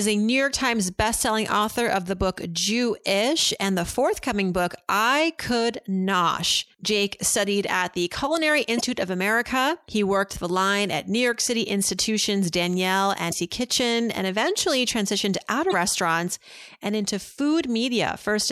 is a New York Times bestselling author of the book Jewish and the forthcoming book, I Could Nosh Jake studied at the Culinary Institute of America. He worked the line at New York City institutions Daniel and ABC Kitchen, and eventually transitioned out restaurants and into food media, first